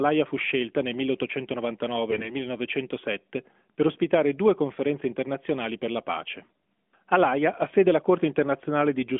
l'AIA fu scelta nel 1899 e nel 1907 per ospitare due conferenze internazionali per la pace. All'AIA ha sede la Corte internazionale di